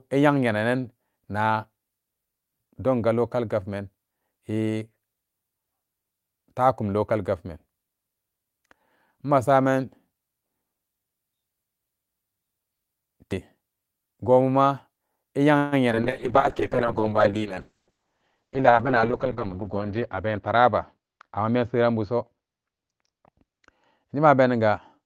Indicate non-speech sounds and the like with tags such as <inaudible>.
in nyanyanan na donga local government <hesitation> takum local government emme saman ta buma imba kapenan igonbu a lenan ilabena local government bu guja aben taraba amma menseran buso jima beniga